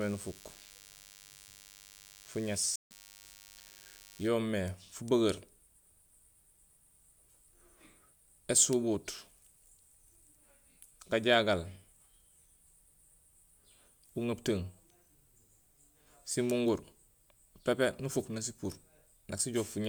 mé nufuuk fuŋéés yoomé, fubegeer, ésubuut, gajagal, uŋeputung, simonguur pépé nufuuk nak sipuur nak sijoow fuŋéés